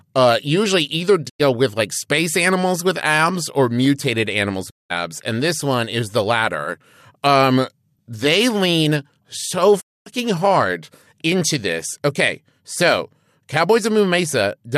uh, usually either deal with like space animals with abs or mutated animals abs. And this one is the latter. Um, they lean so fucking hard into this. Okay, so Cowboys of Moon Mesa